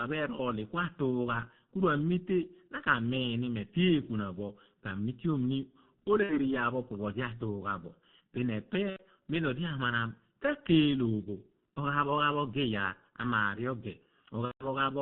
pho eroọli kuatuugha, ku ra me tee na ka miin nị mo opẹ ekuuna phọ kamitiom nii olegheriiyaar pho ọpo phọ odi atuugha bo been epe biin mem dio di amanam ka keẹl oọpho ogbaaph oghaaph ọge iyaar amaari oge, obhaaph, ohhaaph